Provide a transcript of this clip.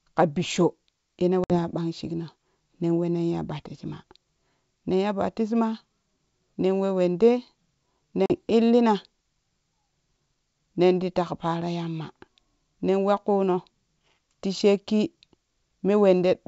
ka bisho yene weya ɓang shigno nen we nen ya baptisma nen ya batisma nen we wente nen illina nenti deeke paroo yamma nen wakuuno ti shek ki me wende